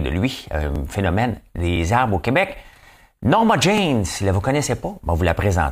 de lui, un euh, phénomène des arbres au Québec. Norma Jane, si vous ne la connaissez pas, je ben, vous la présenter.